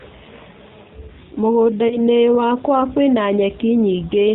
Mũgũnda -inĩ wakwa kwina nyeki nyingĩ.